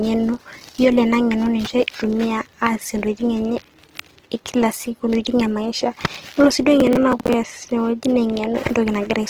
engeno peepuo aadie intokitin enye e Kila siku wenemaisha yiolo sii engeno napuo aatum naa enentoki nagira